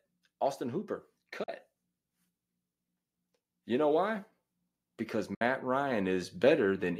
Austin Hooper cut. You know why? because Matt Ryan is better than